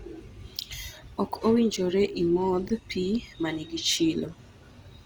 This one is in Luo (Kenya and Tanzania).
Ok owinjore imodh pi ma nigi chilo.